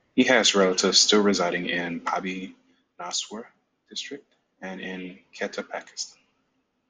He has relatives still residing in Pabbi Nowshera District, and in Quetta, Pakistan.